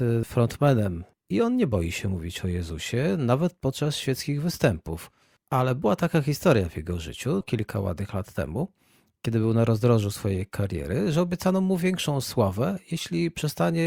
frontmanem i on nie boi się mówić o Jezusie, nawet podczas świeckich występów. Ale była taka historia w jego życiu kilka ładnych lat temu, kiedy był na rozdrożu swojej kariery, że obiecano mu większą sławę, jeśli przestanie